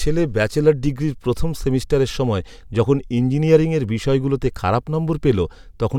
ছেলে ব্যাচেলর ডিগ্রির প্রথম সেমেস্টারের সময় যখন ইঞ্জিনিয়ারিংয়ের বিষয়গুলোতে খারাপ নম্বর পেলো, তখন